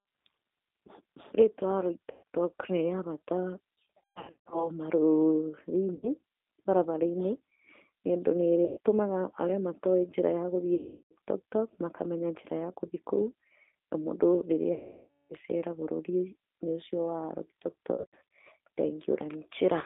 Rĩtwa Oloitoktok rĩra batara kwandĩkwo marũũri-inĩ, barabara-inĩ nĩ ũndũ nĩ rĩtũmaga arĩa matoĩ njĩra ya gũthiĩ Oloitoktok makamenya njĩra ya gũthiĩ kũu. Na mũndũ rĩrĩa gũgĩcera bũrũri-inĩ ũcio wa Oloitoktok ndangĩũra njĩra.